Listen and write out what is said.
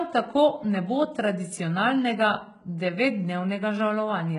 tako ne bo tradicionalnega devetdnevnega žalovanja.